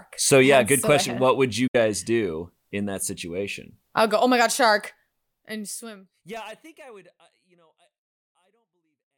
So yeah, good so question. What would you guys do in that situation? I'll go, oh my god, shark, and swim. Yeah, I think I would. Uh, you know, I I don't believe